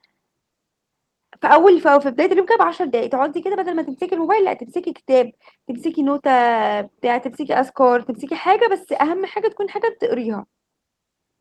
في اول في في بدايه اليوم كده ب 10 دقائق تقعدي كده بدل ما تمسكي الموبايل لا تمسكي كتاب تمسكي نوتة بتاع تمسكي اذكار تمسكي حاجه بس اهم حاجه تكون حاجه بتقريها